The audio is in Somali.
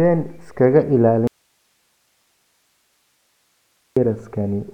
iskaga ilaalin fayraskani